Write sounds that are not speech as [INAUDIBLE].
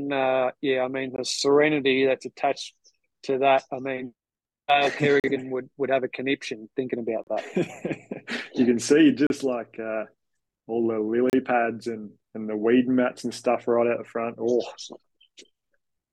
uh, yeah, I mean the serenity that's attached to that. I mean, Dale [LAUGHS] Kerrigan would would have a conniption thinking about that. [LAUGHS] you can see just like uh, all the lily pads and and the weed mats and stuff right out the front. Oh,